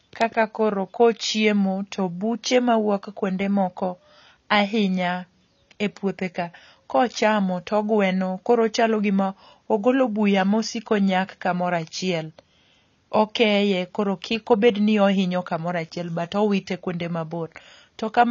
Kaka koro kochiemo to buche mawuok kuonde moko ahinya e puothe ka, kochamo togweno. Koro ochalo gima ogolo buya mosiko nyak kamorachiel. Okeye koro kik obed ni ohinyo kamorachiel, but owite kwonde mabor. To kamano